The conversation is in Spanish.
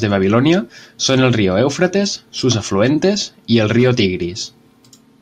de Babilonia son el río Eufrates, sus afluentes, y el río Tigris.